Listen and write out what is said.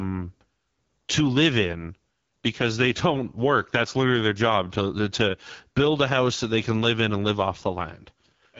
to live in because they don't work. That's literally their job to to build a house that they can live in and live off the land. It